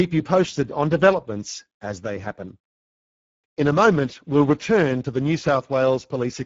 keep you posted on developments as they happen. In a moment, we'll return to the New South Wales Police